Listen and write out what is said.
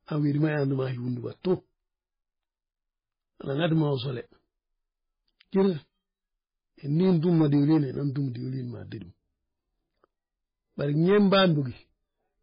Han wédi ma yaanti ma a hi undúbatu, han aŋati mo usole. Jel ndi untúm mo diwliin, inan túm diwiliin ma atédi ma. Bari gñég bân bógi,